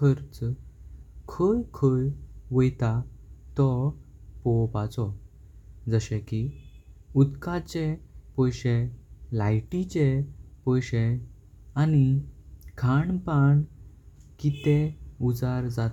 खर्च काय काय होयता तों पॉपाचो। जसे की, उदकाचे पैशे, लाइटीचे पैशे, आनि खान पानाक कितले उजड